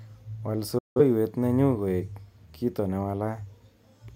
Wal soloiwet nenyu koe kito newalat